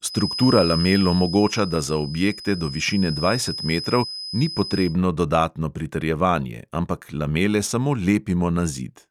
Struktura lamel omogoča, da za objekte do višine dvajset metrov ni potrebno dodatno pritrjevanje, ampak lamele samo lepimo na zid.